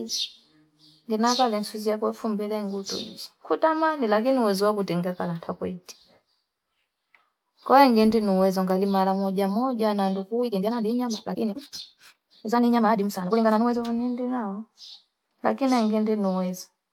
Ginaka ginsuzi ya koefumbezi. Kutamani, lakini uwezuwa kutenga kala mtakoeji. Kwa ingeni ni uwezuwa mkali maramuja moja, na ndufu ikendi ya nadi inyama. Lakini, zani inyama adimu sana. Kuli ngana uwezuwa nindu nao, lakini ingeni ni uwezuwa.